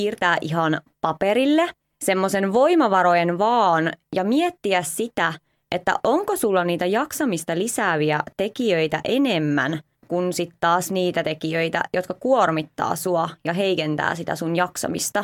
piirtää ihan paperille – semmoisen voimavarojen vaan ja miettiä sitä, että onko sulla niitä jaksamista lisääviä tekijöitä enemmän kuin sitten taas niitä tekijöitä, jotka kuormittaa sua ja heikentää sitä sun jaksamista.